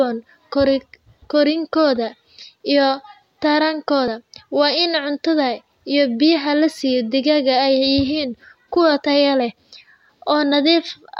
korinkooda iyo tarankooda waa in cuntada iyo biyaha lasiiyo digaaga aay yihiin kuwo tayo leh oo nadiif